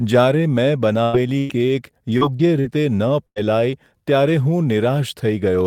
જ્યારે મેં બનાવેલી કેક યોગ્ય રીતે ન ફેલાઈ, ત્યારે હું નિરાશ થઈ ગયો